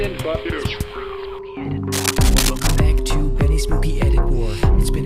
stand by. Welcome back to Betty Smokey